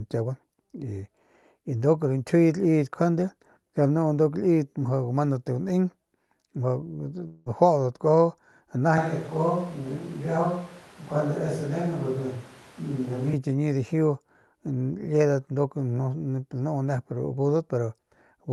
kiauguan y nduk ru kjiuyet liyet njuande kiau lanu mjau gamandat guneng mjau juaudat kuajau najayit kuajau mbiajau njuande es sanegan porque lamidat chiñi dijiu liedat nduk pero nip lanu nep abudat pero